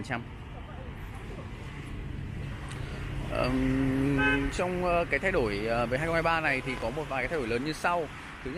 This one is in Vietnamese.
trong ờ, cái thay đổi về 2023 này thì có một vài cái thay đổi lớn như sau thứ